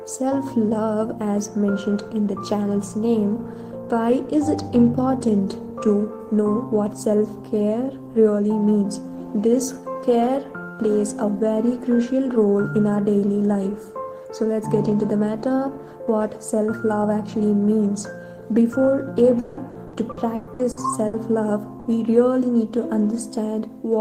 self love as mentioned in the channel's name. Why is it important to know what self care really means? This care plays a very crucial role in our daily life. So, let's get into the matter what self love actually means. Before able to practice self love, we really need to understand